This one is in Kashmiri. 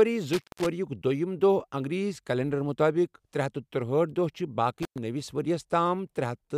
زٕ ؤریُک دۆیِم دۄہ اَنگریزی کیلنڈَر مُطٲبِق، ترے ہتھ ترُہأٹھ دۄہ چھِ باقی نٔوِس ؤریَس تام ترے ہتھ